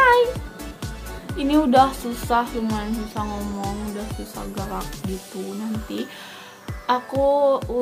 hai ini udah susah lumayan susah ngomong udah susah gerak gitu nanti aku